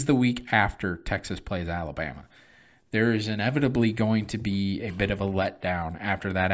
the week after Texas plays Alabama. There is inevitably going to be a bit of a letdown after that